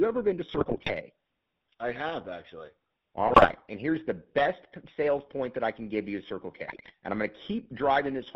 you ever been to Circle K? I have actually. All right. And here's the best sales point that I can give you Circle K. And I'm going to keep driving this